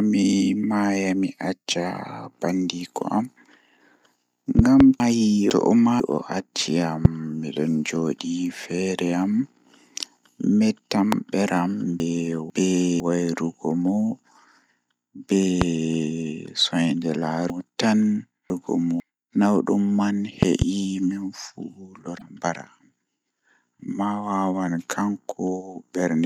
mi maaya mi acca bandiiko am nagam mi o maayi o acci am midon joodi feere am mettam beram be wairugo mo be sonde laarugo mo tan nawdum man foti lora mbara am amma wawan kanko bernde